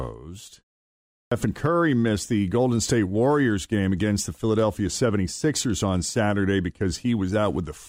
exposed. Stephen Curry missed the Golden State Warriors game against the Philadelphia 76ers on Saturday because he was out with the